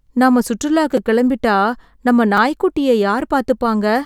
நாம சுற்றுலாக்கு கிளம்பிட்டா நம்ம நாய்க்குட்டிய யார் பாத்துப்பாங்க?